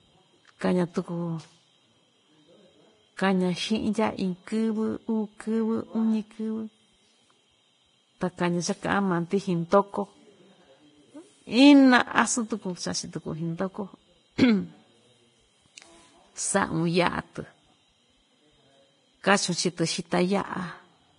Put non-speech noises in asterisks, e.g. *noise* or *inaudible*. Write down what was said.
kaña tuku, kaña xɨꞌndya iin kɨvɨ, uu kɨvɨ, uñi kɨvɨ, ta kaña cha kaꞌan maa‑di xindoko ina asɨn tuku cachi tuku xindoko *noise* saꞌun yaꞌa‑tɨ kachun chii‑tɨ xita yaꞌa